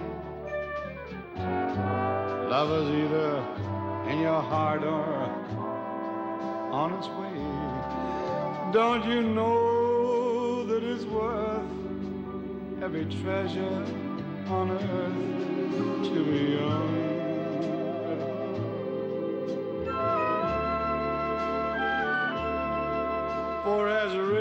lovers either in your heart or on its way. Don't you know that it's worth every treasure on earth to be young? For as